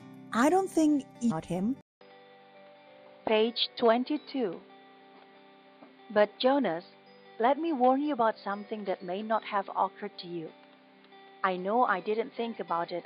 I don't think you about him. Page 22. But Jonas, let me warn you about something that may not have occurred to you. I know I didn't think about it